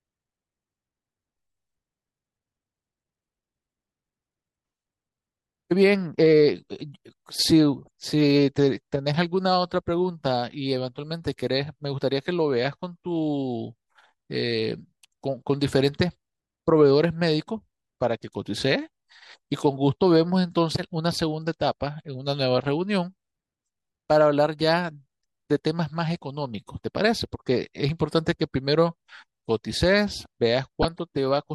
Bien, eh, eh, si, si te- tenés alguna otra pregunta y eventualmente querés, me gustaría que lo veas con tu, eh, con, con diferentes proveedores médicos para que cotices Y con gusto vemos entonces una segunda etapa en una nueva reunión para hablar ya de temas más económicos, ¿te parece? Porque es importante que primero cotices, veas cuánto te va a